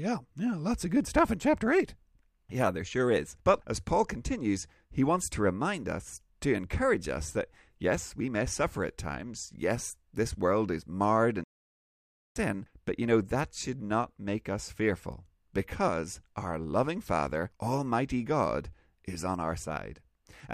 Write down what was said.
yeah, yeah, lots of good stuff in chapter 8. Yeah, there sure is. But as Paul continues, he wants to remind us to encourage us that Yes, we may suffer at times. Yes, this world is marred and sin, but you know, that should not make us fearful because our loving Father, Almighty God, is on our side.